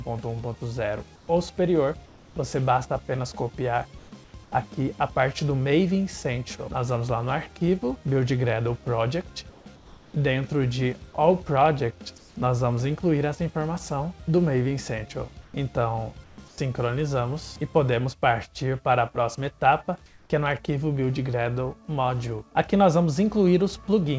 1.1.0 ou superior, você basta apenas copiar aqui a parte do Maven Central. Nós vamos lá no arquivo build Gradle project Dentro de All Projects, nós vamos incluir essa informação do Maven Central. Então, sincronizamos e podemos partir para a próxima etapa, que é no arquivo build Gradle module. Aqui nós vamos incluir os plugins.